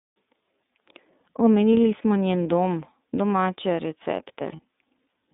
Omenili smo njen dom, domače recepte.